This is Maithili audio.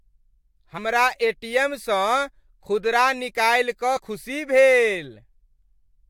हमरा एटीएमसँ खुदरा निकालि कऽ खुशी भेल।